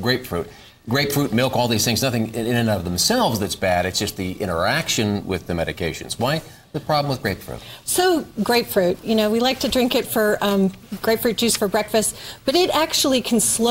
grapefruit. Grapefruit, milk, all these things, nothing in and of themselves that's bad. It's just the interaction with the medications. Why? the problem with grapefruit? So grapefruit, you know, we like to drink it for um, grapefruit juice for breakfast, but it actually can slow